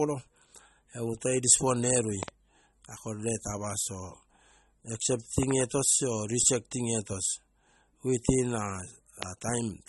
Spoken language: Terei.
roguro egu toi respond erui. Ako letter apasi accepting etosi or rejecting eto si within ah time